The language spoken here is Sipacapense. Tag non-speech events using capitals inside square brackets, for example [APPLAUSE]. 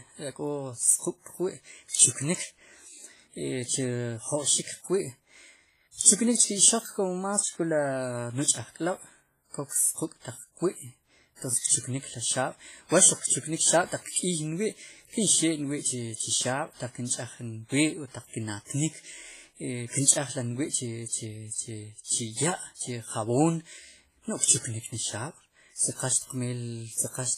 k'o squk'puq wi' kchuknik chu rjo'xik qwi' kchuknik chke ixoq kum más kchu li nuch'ajk'lob' kok squk' taq kwi' entonces kchuknik la xaab' wa xuq kchunik xaab' ataq kkp iy inwi' kinxee'nwi' chi xaab' kinch'aj nwi' o taq kinatnik kin ch'aj rin wi chi, chi, chi chi [HESITATION] chiya' chi jaboon no'j kchuknk ne xaab' si qal xtiq meel xtiq